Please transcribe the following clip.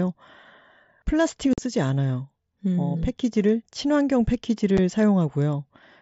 플라스틱을 쓰지 않아요. 음. 어, 패키지를 친환경 패키지를 사용하고요.